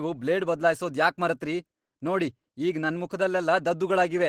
Blade ಬದ್ಲಾಯ್ಸೋದ್ ಯಾಕ್ ಮರೆತ್ರಿ? ನೋಡಿ ಈಗ ನನ್ ಮುಖದಲ್ಲೆಲ್ಲ ದದ್ದುಗಳಾಗಿವೆ!